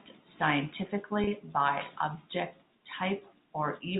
scientifically by object type, or